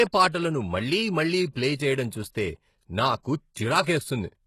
పాటలను మళ్లీ మళ్లీ ప్లే చేయడం చూస్తే నాకు చిరాకేస్తుంది.